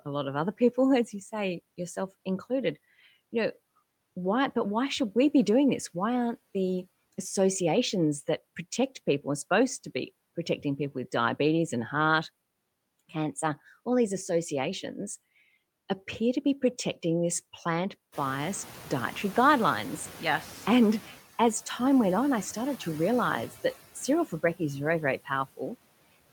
a lot of other people, as you say, yourself included. You know, why, but why should we be doing this? Why aren't the associations that protect people are supposed to be protecting people with diabetes and heart cancer, all these associations appear to be protecting this plant biased dietary guidelines. Yes. And as time went on, I started to realize that cereal for brekkies is very, very powerful.